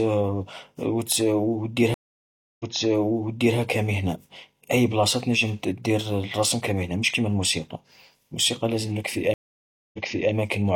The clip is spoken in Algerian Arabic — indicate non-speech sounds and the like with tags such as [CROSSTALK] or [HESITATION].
[HESITATION] وت-ديرها كمهنة، في أي بلاصا تنجم دير الرسم كمهنة، مش كيما الموسيقى. الموسيقى لازملك في أماكن